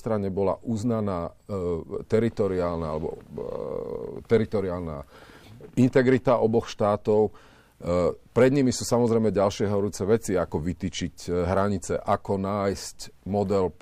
strane bola uznaná e, teritoriálna, alebo, e, teritoriálna integrita oboch štátov, Eh, pred nimi sú samozrejme ďalšie horúce veci, ako vytýčiť eh, hranice, ako nájsť model